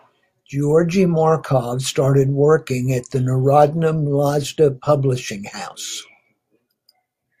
Georgi Markov started working at the Narodna Mladezh publishing house.